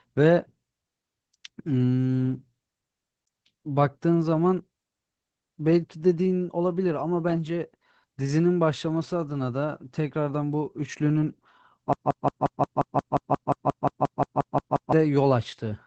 Ve mm, baktığın zaman belki dediğin olabilir ama bence dizinin başlaması adına da tekrardan bu üçlünün yol açtı